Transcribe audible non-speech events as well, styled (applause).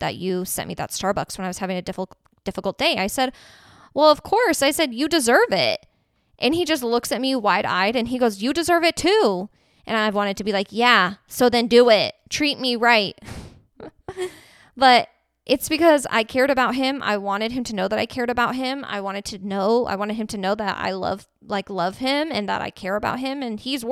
that you sent me that Starbucks when I was having a diff- difficult day. I said, Well, of course. I said, You deserve it. And he just looks at me wide eyed and he goes, You deserve it too. And I wanted to be like, Yeah, so then do it. Treat me right. (laughs) But it's because I cared about him. I wanted him to know that I cared about him. I wanted to know, I wanted him to know that I love like love him and that I care about him and he's